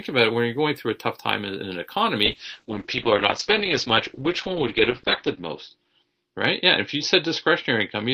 about it, when you're going through a tough time in an economy, when people are not spending as much, which one would get affected most? Right? Yeah, if you said discretionary income,